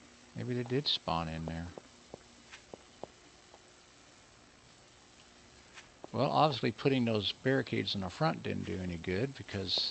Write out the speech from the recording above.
Maybe they did spawn in there. Well, obviously putting those barricades in the front didn't do any good because